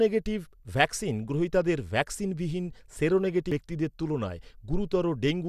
seronegative vaccine গ্রহীতাদের ভ্যাকসিনবিহীন seronegative ব্যক্তিদের তুলনায় গুরুতর ডেঙ্গুর